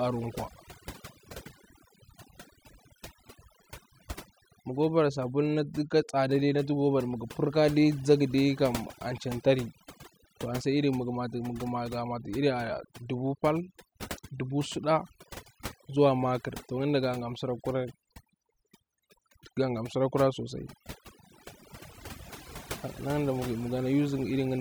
arukwa, ma nga kwa bara sabulu natu tsada natu ga bara par ƙakar, nzi ga ma nga kwa bara sabulu natu kara par ƙakari natu nzaga a chatara sai irin ma nga mata iri ar dubu pal, dubu suda zuwa makar na nga da ga nga sun suraku rari sosai, na nga da ma gana use irin